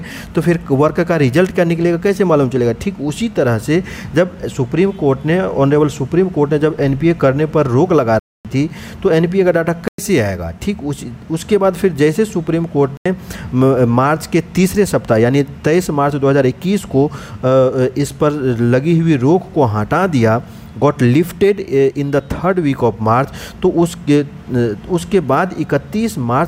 तो फिर वर्क का रिजल्ट क्या निकलेगा कैसे मालूम चलेगा ठीक उसी तरह से जब सुप्रीम कोर्ट ने ऑनरेबल सुप्रीम कोर्ट ने जब एन करने पर रोक लगा थी तो एन का डाटा कैसे आएगा ठीक उसके बाद फिर जैसे सुप्रीम कोर्ट ने मार्च के तीसरे सप्ताह यानी तेईस मार्च दो को इस पर लगी हुई रोक को हटा दिया got lifted in the third week of March तो उस उसके बाद 31 मार्च